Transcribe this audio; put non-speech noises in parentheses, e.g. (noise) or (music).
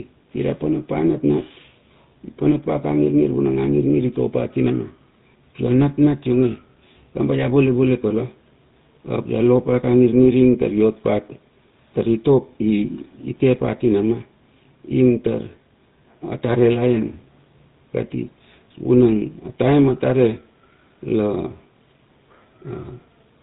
kir ia panak pa natnat. panak paka angirngir vuna angirngir itopa tinama. Pi a anatnat ionge, kamba ia volevole kala. Ap ia lo paka angirngir ing tari (hesi) ikepa tinama ing tara tare laen. Vunang a taem atare la